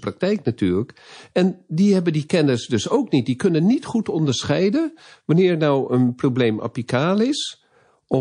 praktijk natuurlijk. En die hebben die kennis dus ook niet. Die kunnen niet goed onderscheiden wanneer nou een probleem apicaal is, of